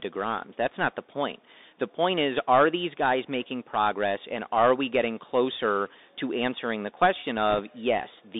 DeGrom's. That's not the point. The point is, are these guys making progress and are we getting closer to answering the question of, yes,